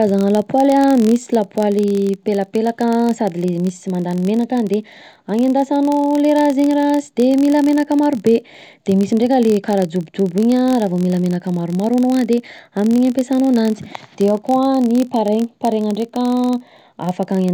Karazana lapoaly misy lapoaly pelapelaka sady misy le sy de mandany menaka de anendasanao le raha zegny raha sy de mila menaka marobe, de misy ndreka le karaha jobojobo iny an, raha vao mila menaka maromaro anao an de amin'iny ampiasanao ananjy, de ao koa ny paraigna, paraigna ndreka afaka